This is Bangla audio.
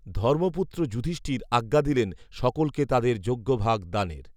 ধর্মপুত্র যুধিষ্ঠির আজ্ঞা দিলেন সকলকে তাদের যজ্ঞভাগ দানের